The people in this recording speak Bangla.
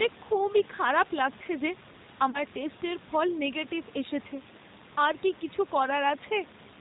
খুবই খারাপ লাগছে যে আমার টেস্টের ফল নেগেটিভ এসেছে। আর কি কিছু করার আছে?